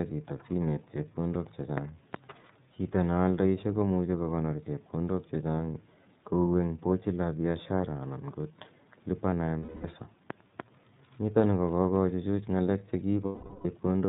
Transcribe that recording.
chito simet chepkondok che chang'. Chito ne aldaishe ko muchi kokonor chepkondok che chang' kou eng' pochi la biashara anan ko lipa na mpesa. Nitani ko kokochuchuch ng'alek che kiipati chepkondok